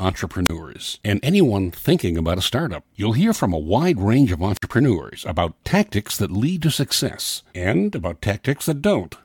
entrepreneurs and anyone thinking about a startup. You'll hear from a wide range of entrepreneurs about tactics that lead to success and about tactics that don't.